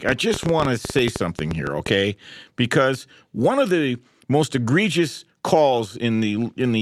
I just want to say something here, okay? Because one of the most egregious calls in the in